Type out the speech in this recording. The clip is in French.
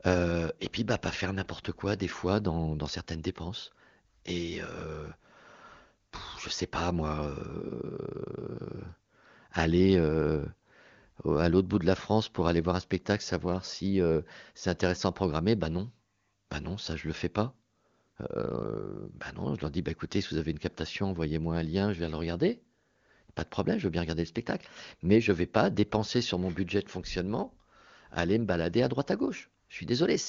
Euh, et puis, bah, pas faire n'importe quoi des fois dans, certaines dépenses. Et je sais pas moi, aller à l'autre bout de la France pour aller voir un spectacle, savoir si euh, c'est intéressant à programmer. Bah non, bah non, ça je le fais pas. Euh, bah non, je leur dis, bah écoutez, si vous avez une captation, envoyez-moi un lien, je vais le regarder. Pas de problème, je veux bien regarder le spectacle. Mais je vais pas dépenser sur mon budget de fonctionnement, aller me balader à droite à gauche. Je suis désolé,